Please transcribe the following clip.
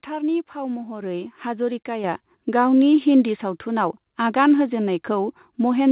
ल'थारनि फाव महरै, हाजरिकाया गावनि हिन्दि सावथुनाव आगान होजेननायखौ